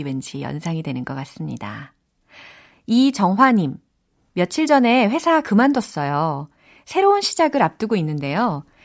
왠지 연상이 되는 것 같습니다. 이정화님, 며칠 전에 회사 그만뒀어요. 새로운 시작을 앞두고 있는데요.